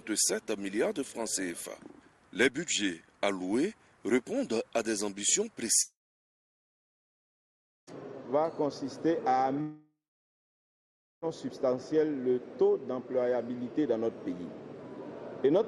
37 milliards de francs CFA. Les budgets alloués répondent à des ambitions précises. va consister à substantielle le taux d'employabilité dans notre pays. Et notre